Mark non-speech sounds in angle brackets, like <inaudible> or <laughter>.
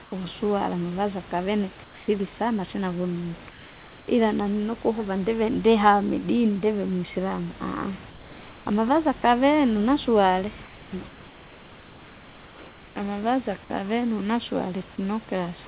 nokuswala amavazi akavene kisitili sana tena vononu, ila nani nokuhuva ndive ndihami idini ndive muislamu ahaha! <noise> amavazi akavene nasuale. <noise> Amavazi akavene unaswale vinokera